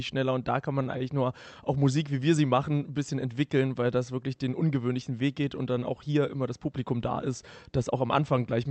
schneller und da kann man eigentlich nur auch Musik, wie wir sie machen, ein bisschen entwickeln, weil das wirklich den ungewöhnlichen Weg geht und dann auch hier immer das Publikum da ist, das auch am Anfang gleich